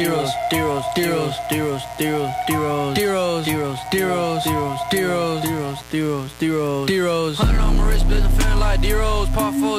D-Rose, D-Rose, D-Rose, D-Rose, D-Rose, D-Rose, D-Rose, D-Rose, D-Rose, D-Rose, D-Rose, D-Rose, D-Rose, D-Rose, D-Rose, Hundred on my wrist, bitch, I'm feeling like D-Rose, Pop four